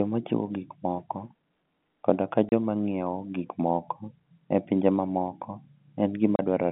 joma chiwo gik moko, koda joma ng'iewo gik moko e pinje mamoko en gima dwarore